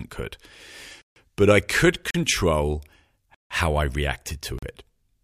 could. But I could control how I reacted to it.